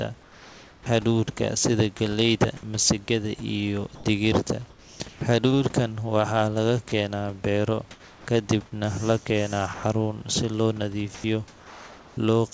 hadhuudhka sida galleyda, masagada, iyo digirta. Hadhuudhkan waxaa laga keenaa beero, kadibna la keenaa xarun si loo nadiifiyo, loo